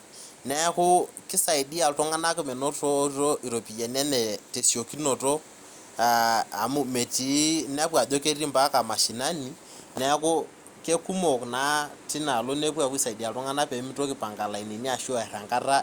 neeku kisaidia iltung'anak menoto iropiyiani tesiokinoto aah metii inepu ajo ketii ombaka mashinani neeku kekumok naa tinaalo neeku epuo aisaidia iltung'anak peemitoki aipanga ilainini enkata